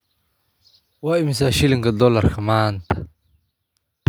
Waa imisa shilinka doolarka maanta?